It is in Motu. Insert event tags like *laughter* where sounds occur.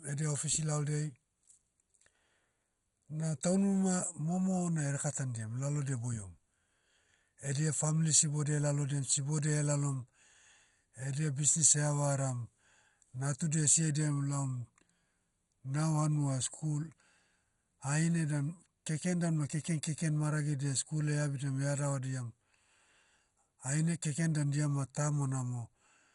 edia ofesi lalodiai, na taununuma, momo na eraka tanidiam elalodia boiom. Edia famli sibodia elalodiam sibodia ehelalom, edia bisnis ehavaram, natudia esiaidiam elaom, nao hanua school, hahine dan, keken dan ma keken keken maragidia school eabidiam *hesitation* adavadiam, hahine keken dan dia ma tamona mo.